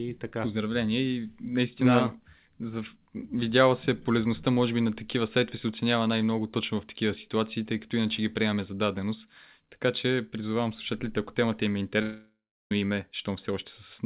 и така. Поздравление и наистина да. за видяла се полезността, може би, на такива сайтове се оценява най-много точно в такива ситуации, тъй като иначе ги приемаме за даденост. Така че призовавам слушателите, ако темата им е интересна, име, щом все още са с